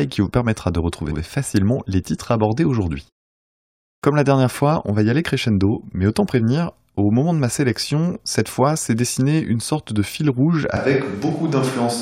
qui vous permettra de retrouver facilement les titres abordés aujourd'hui. Comme la dernière fois, on va y aller crescendo, mais autant prévenir, au moment de ma sélection, cette fois, c'est dessiné une sorte de fil rouge avec beaucoup d'influences